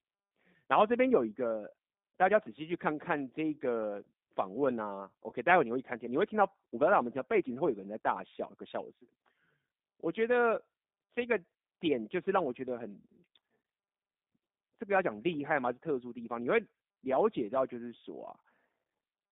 然后这边有一个，大家仔细去看看这个访问啊。OK，待会你会看见，你会听到我不知道我们听，到背景会有个人在大笑一个笑声。我觉得这个点就是让我觉得很，这个要讲厉害吗？是特殊地方，你会。了解到就是说啊，